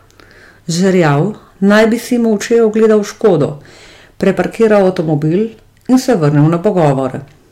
Žerjav naj bi si molče ogledal škodo, preparkiral avtomobil in se vrnil na pogovore.